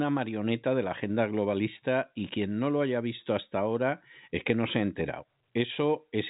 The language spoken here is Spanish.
marioneta de la agenda globalista y quien no lo haya visto hasta ahora es que no se ha enterado. Eso es